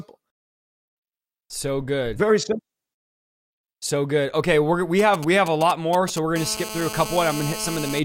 So good. Very simple. So good. Okay, we're, we have we have a lot more, so we're going to skip through a couple, and I'm going to hit some of the major